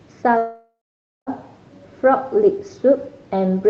Sagu Frog Leg Soup and